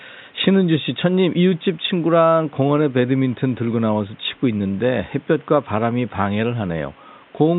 신은주 씨, 천님, 이웃집 친구랑 공원에 배드민턴 들고 나와서 치고 있는데 햇볕과 바람이 방해를 하네요. 공